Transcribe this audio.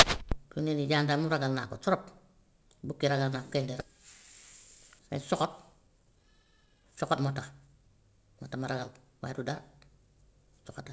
Fi mu ne nii jaan tam ragal naa ko trop, bukki ragal naa ko, gaynde Dañ soxor soxor moo tax moo tax ma ragal ko waaye du dara, coqotaan.